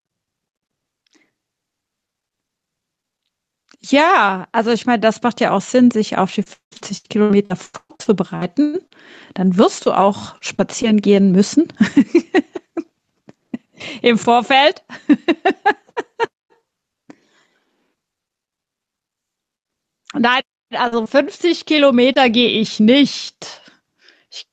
ja, also ich meine, das macht ja auch Sinn, sich auf die 50 Kilometer vorzubereiten. Dann wirst du auch spazieren gehen müssen im Vorfeld. Nein, also 50 Kilometer gehe ich nicht. Ich